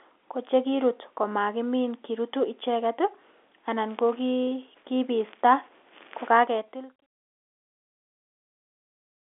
ko chekirutkomakimin, kirutu icheget anan ko kiibista ko kagetil ketiti mara nekimi yoto.